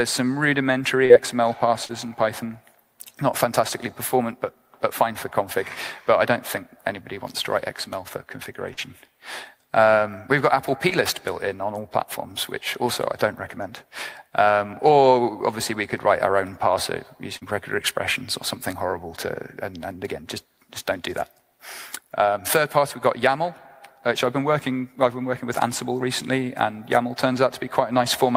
there's some rudimentary XML parsers in Python, not fantastically performant, but, but fine for config. But I don't think anybody wants to write XML for configuration. Um, we've got Apple plist built in on all platforms, which also I don't recommend. Um, or obviously we could write our own parser using regular expressions or something horrible to, and, and again, just, just don't do that. Um, third party, we've got YAML, which I've been working, I've been working with Ansible recently, and YAML turns out to be quite a nice format